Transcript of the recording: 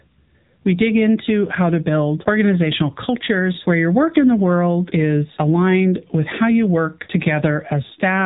We dig into how to build organizational cultures where your work in the world is aligned with how you work together as staff,